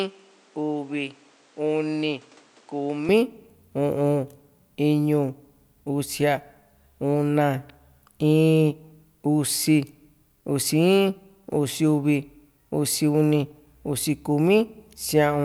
uvi uni kumi u´un iñu usia una íín usi usi in usi uvi usi uni usi kumi sia´un